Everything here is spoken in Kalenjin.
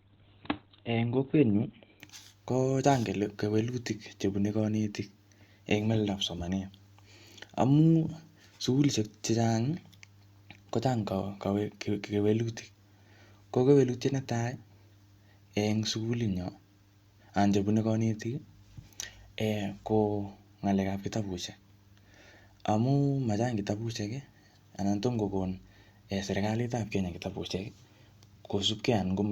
Eng kokwet nyu, kochang kewelutik chebune kanetik eng meleldab somanet. Amu sukulishek chechang, kochang kewelutik. Ko kewelutiet netai eng sukulit nyo, anan chebune kanetik, ko ng'alek ap kitabusiek. Amu machang kitabusiek, anan tomkokon serikalit ap Kenya kitabusiek, kosupkei anan koma